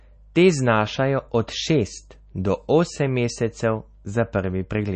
Te znašajo od šest do osem mesecev za prvi